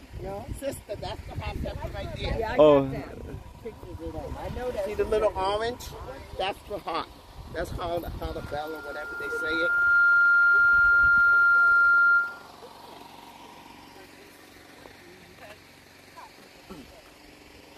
no, sister, that's the hot pepper right there. Yeah, oh. See the little orange? That's the hot. That's how the, how the bell or whatever they say it.